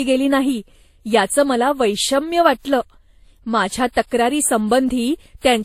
गेली नाही याचं मला वैषम्य वाटलं. माझ्या तक्रारी संबंधी त्यांची